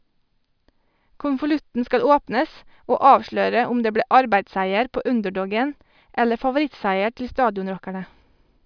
Konvolutten skal åpnes, og avsløre om det ble arbeidsseier på underdogen, eller favorittseier til stadionrockerne.